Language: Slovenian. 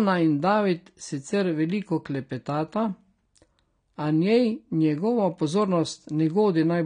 in David sicer veliko klepetata, a njej njegova pozornost ne godi